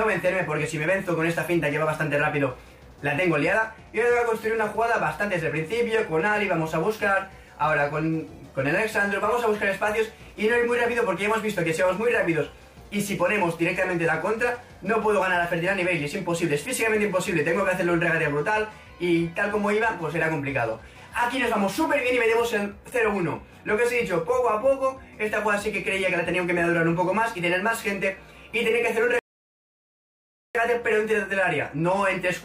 vencerme porque si me venzo con esta finta que va bastante rápido, la tengo liada. Y ahora voy a construir una jugada bastante desde el principio, con Ali vamos a buscar, ahora con, el Alexandro vamos a buscar espacios y no ir muy rápido porque ya hemos visto que si vamos muy rápidos y si ponemos directamente la contra, no puedo ganar a Ferdinand y Bailey, es imposible, es físicamente imposible, tengo que hacerle un regate brutal y tal como iba, pues era complicado aquí nos vamos súper bien y metemos en 0-1. Lo que os he dicho, poco a poco, esta jugada sí que creía que la tenía que madurar un poco más y tener más gente y tener que hacer un regate pero dentro del área, no en tres